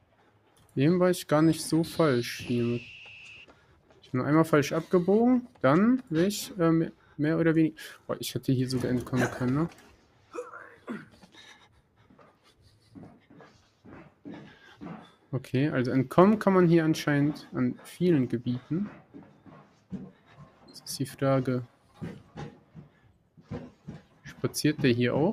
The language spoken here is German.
Eben war ich gar nicht so falsch hiermit. Ich bin einmal falsch abgebogen, dann wäre ich äh, mehr, mehr, oder weniger... Boah, ich hätte hier sogar entkommen können, ne? Okay, also entkommen kann man hier anscheinend an vielen Gebieten. Das ist die Frage, Spaziert der hier auch